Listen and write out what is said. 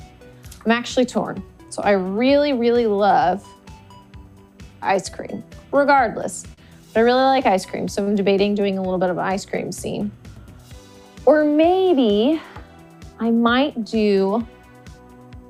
I'm actually torn. So I really, really love ice cream, regardless. But I really like ice cream, so I'm debating doing a little bit of an ice cream scene. Or maybe I might do